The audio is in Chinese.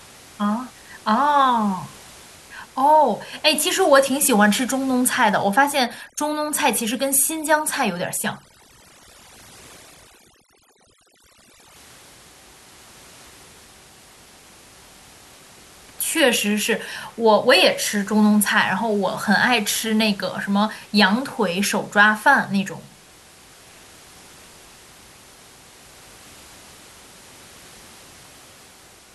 啊，哦，哦，哎，其实我挺喜欢吃中东菜的。我发现中东菜其实跟新疆菜有点像，确实是我我也吃中东菜，然后我很爱吃那个什么羊腿手抓饭那种，